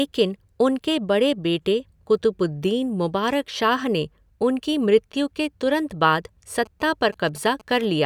लेकिन, उनके बड़े बेटे क़ुतबुद्दीन मुबारक शाह ने उनकी मृत्यु के तुरंत बाद सत्ता पर कब्ज़ा कर लिया।